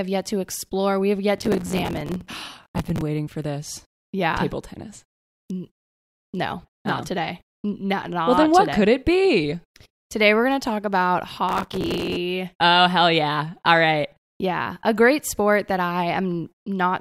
have yet to explore, we have yet to examine. I've been waiting for this. Yeah. Table tennis. N- no, not oh. today. N- not, not well, then what today. could it be? Today we're going to talk about hockey. Oh, hell yeah. All right. Yeah, a great sport that I am not